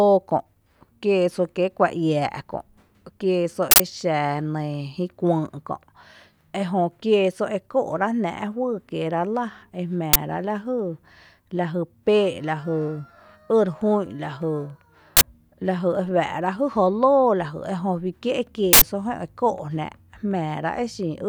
lóo kö’, quéeso kiée’ kuⱥ iⱥⱥ’ kö’, quéeso exⱥ jé kuïï’ kö’, ejö quéeso e kóo’ jnⱥⱥ’ juyy kieerá’ lⱥ ejmⱥⱥrá’ lajy pee’ lajy ý re jú’n lajy, lajy ejuⱥⱥ’ra jý jóoó lóoó lajy ejö juí kié’ quéeso jö ekóo’ jnⱥ’ jmⱥⱥrá’ exin ý